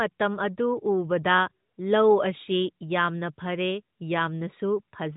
ꯃꯇꯝ ꯑꯗꯨ ꯎꯕꯗ ꯂꯧ ꯑꯁꯤ ꯌꯥꯝꯅ ꯐꯔꯦ ꯌꯥꯝꯅꯁꯨ